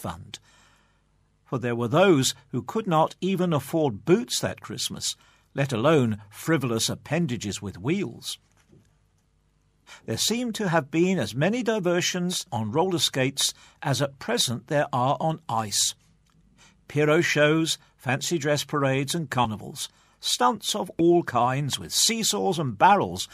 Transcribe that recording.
Fund. For there were those who could not even afford boots that Christmas, let alone frivolous appendages with wheels there seem to have been as many diversions on roller skates as at present there are on ice. Pierrot shows, fancy dress parades, and carnivals. Stunts of all kinds with seesaws and barrels